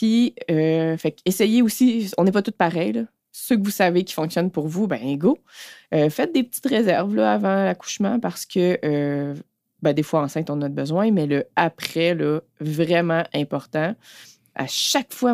Puis, euh, fait essayez aussi, on n'est pas tous pareils. Ceux que vous savez qui fonctionnent pour vous, ben go. Euh, faites des petites réserves là, avant l'accouchement parce que ben, des fois enceinte, on a besoin, mais le après, là, vraiment important. À chaque fois,